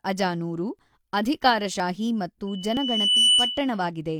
ಅಜಾನೂರು ಅಧಿಕಾರಶಾಹಿ ಮತ್ತು ಜನಗಣತಿ ಪಟ್ಟಣವಾಗಿದೆ.